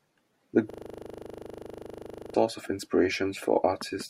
The source of inspiration for artists